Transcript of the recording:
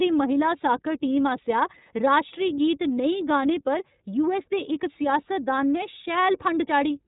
दी महिला soccer team आसेआ राश्ट्री गीत नेईं गाने पर यूऐस्स दे इक सियासतदान ने शैल फंड चाढ़ी ।